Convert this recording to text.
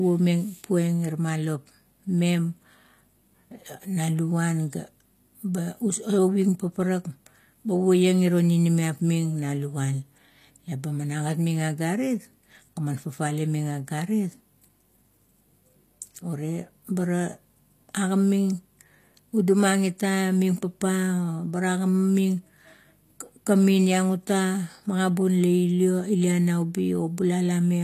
mimaning kekep pumeng are ira ma lop mi na luvan ga ba usau iang paparak, pa paieng iro minimiap meng na luvan. Leba man agat ming agarit a man fafale ming agarit, ure bara agimaming uduma ang i ta ming papa, ba ra agimemmin kamin iang uta magabun la ilio bulalam